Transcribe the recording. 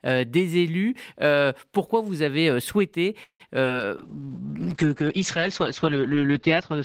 des élus. Pourquoi vous avez souhaité que, Israël soit, le théâtre de